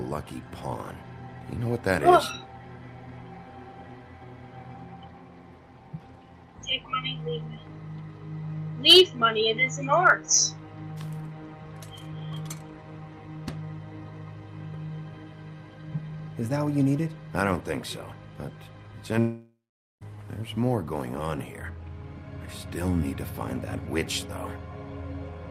Lucky Pawn. You know what that oh. is? Take money, leave me leave money, it is an art. Is that what you needed? I don't think so, but it's There's more going on here. I still need to find that witch, though.